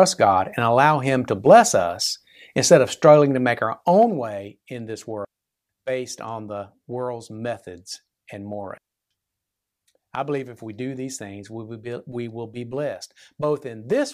trust God and allow Him to bless us instead of struggling to make our own way in this world based on the world's methods and mores. I believe if we do these things, we will be, we will be blessed, both in this